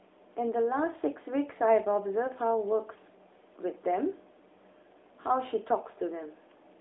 in the last six weeks I have observed how works with them how she talks to them